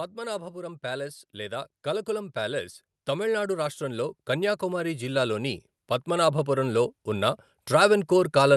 Padmanabhapuram palace లేదా Kalkulam palace, Tamil Nadu రాష్ట్రంలో కన్యాకుమారి జిల్లాలోని పద్మనాభపురంలో ఉన్న ట్రావెన్కోర్ కాలం